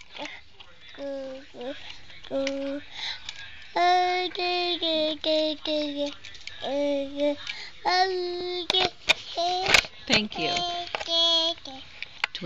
you.